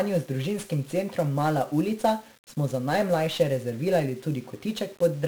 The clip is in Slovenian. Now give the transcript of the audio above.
z družinskim centrom Mala ulica smo za najmlajše rezervirali tudi kotiček pod